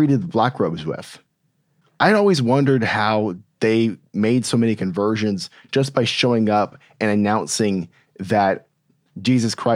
treated the black robes with. I'd always wondered how they made so many conversions just by showing up and announcing that Jesus